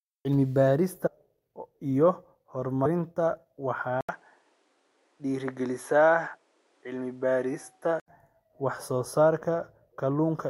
Cilmi-baarista iyo Horumarinta Waxay dhiirigelisaa cilmi-baarista wax-soo-saarka kalluunka